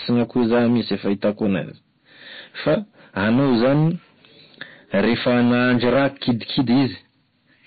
sy gn'akoiza mihinsy e fahitako enazy fa ano zany rehefa nahandro raha kidikidy izy